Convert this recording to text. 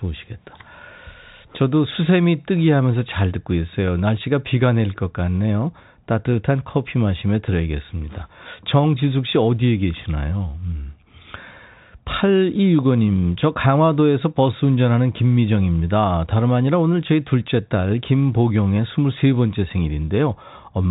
좋으시겠다. 저도 수세미 뜨기 하면서 잘 듣고 있어요. 날씨가 비가 내릴 것 같네요. 따뜻한 커피 마시며 들어야겠습니다. 정지숙 씨 어디에 계시나요? 음. 8265님, 저 강화도에서 버스 운전하는 김미정입니다. 다름 아니라 오늘 저희 둘째 딸 김보경의 23번째 생일인데요. 엄마가